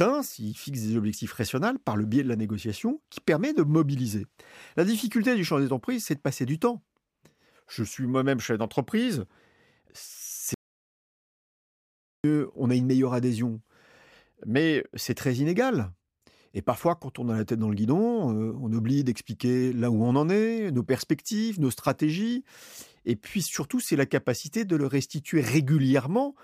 atteint, s'il fixe des objectifs rationnels, par le biais de la négociation, qui permet de mobiliser. La difficulté du changement d'entreprise, c'est de passer du temps. Je suis moi-même chef d'entreprise. C'est mieux on a une meilleure adhésion. Mais c'est très inégal. Et parfois, quand on a la tête dans le guidon, euh, on oublie d'expliquer là où on en est, nos perspectives, nos stratégies. Et puis surtout, c'est la capacité de le restituer régulièrement